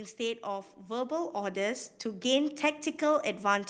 instead of verbal orders to gain tactical